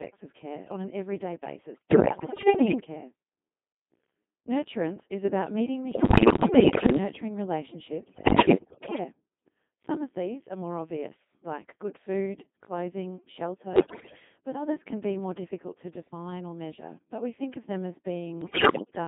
aspects of care on an everyday basis throughout their journey in care. Nurturance is about meeting the young people's needs for nurturing relationships and physical care. Some of these are more obvious, like good food, clothing, shelter, but others can be more difficult to define or measure, but we think of them as being looked